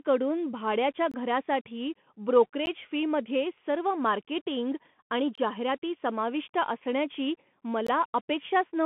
भाड्याच्या घरासाठी ब्रोकरेज फीमध्ये सर्व मार्केटिंग आणि जाहिराती समाविष्ट असण्याची मला अपेक्षाच